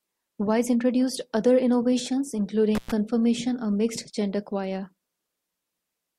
Wise introduced other innovations, including confirmation, a mixed-gender choir.